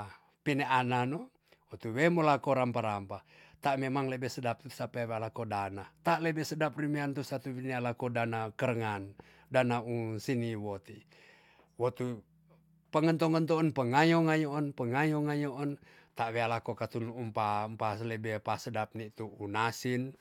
pinean nanu, wo tu me lako rampa rampa. tan memang lebe sedap tu sape wala ko dana. ta lebe sedap rimean tu satu wialako dana kerengan dana siniwoti. wotu pengento ngentoen pengayo ngayoon- pengayo ngayoon ta wea lako katu umpa empa lebe pa sedap nitu u nasin,